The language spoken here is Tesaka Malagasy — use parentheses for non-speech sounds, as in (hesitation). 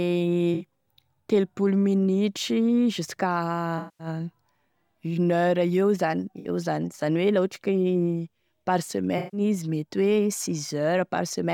amigne telo-polo minitry (hesitation) jusq'à une heure eo zany eo zany zany hoe laha ohatry ky anigny par semaine izy mety hoe six heures, par semaine